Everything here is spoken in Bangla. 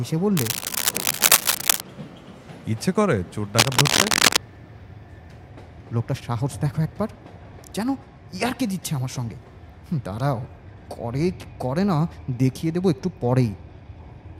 হেসে বললে ইচ্ছে করে চোর ডাকাত ধরতে লোকটা সাহস দেখো একবার যেন ইয়ারকে দিচ্ছে আমার সঙ্গে দাঁড়াও করে করে না দেখিয়ে দেবো একটু পরেই